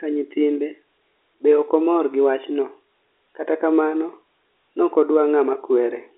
ka nyithinde be okomor gi wachno kata kamano nokodwa ng'a makwere